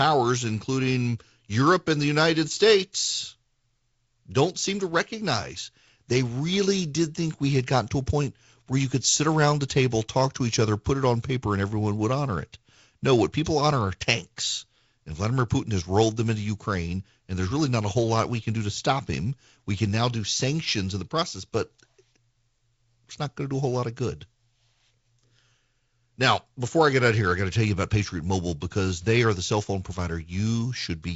powers, including Europe and the United States, don't seem to recognize. They really did think we had gotten to a point where you could sit around the table, talk to each other, put it on paper, and everyone would honor it. No, what people honor are tanks. And Vladimir Putin has rolled them into Ukraine, and there's really not a whole lot we can do to stop him. We can now do sanctions in the process, but it's not going to do a whole lot of good. Now, before I get out of here, I got to tell you about Patriot Mobile because they are the cell phone provider you should be